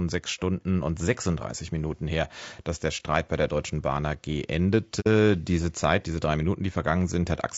sechs Stunden und 36 Minuten her, dass der Streit bei der Deutschen Bahn AG endete. Diese Zeit, diese drei Minuten, die vergangen sind, hat Axel